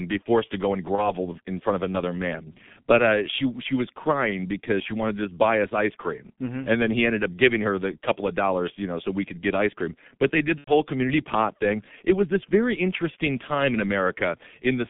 be forced to go and grovel in front of another man. But uh, she she was crying because she wanted to just buy us ice cream, mm-hmm. and then he ended up giving her the couple of dollars dollars, you know, so we could get ice cream. But they did whole community pot thing. It was this very interesting time in America in the